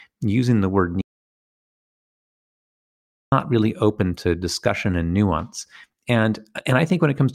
using the word not really open to discussion and nuance. And and I think when it comes